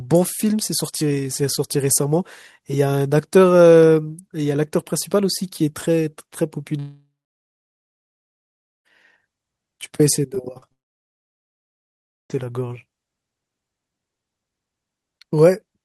bon film, c'est sorti, c'est sorti récemment. Et il y a un acteur, euh, et il y a l'acteur principal aussi qui est très, très populaire, Tu peux essayer de voir. c'est la gorge. Ouais,